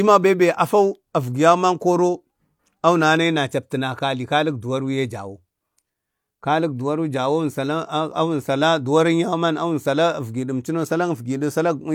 bebe afau efgi yauman koro awu na nayi wuna captina wuna kali kalik duwaruye wun salah awun sala duwarin yauman awin salah efgi dimcuna egidin salak